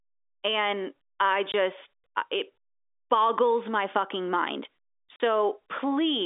And I just, uh, it boggles my fucking mind. So please,